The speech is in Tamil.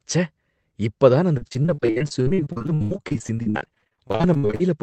ச்ச! இப்பதான் அந்த சின்ன பையன் ஸ்விம்மிங் பூல்ல மூக்கை சிந்தினான். வா நாம வெளியில